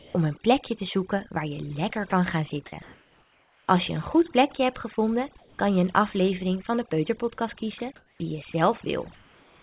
om een plekje te zoeken waar je lekker kan gaan zitten. Als je een goed plekje hebt gevonden, kan je een aflevering van de Peuterpodcast kiezen die je zelf wil.